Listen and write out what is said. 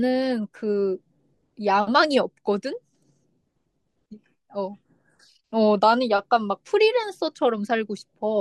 나는 그, 야망이 없거든? 어. 어, 나는 약간 막 프리랜서처럼 살고 싶어.